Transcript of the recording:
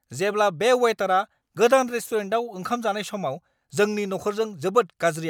जेब्ला बे वेटारआ गोदान रेस्टुरेन्टाव ओंखाम जानाय समाव जोंनि नखरजों जोबोद गाज्रि